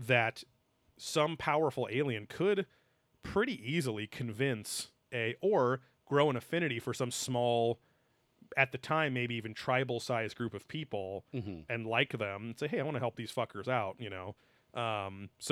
that some powerful alien could pretty easily convince a or grow an affinity for some small at the time maybe even tribal sized group of people mm-hmm. and like them and say hey i want to help these fuckers out you know um, so